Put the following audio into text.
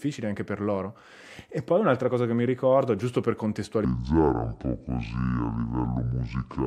difficile anche per loro. E poi un'altra cosa che mi ricordo, giusto per contestualizzare un po' così a livello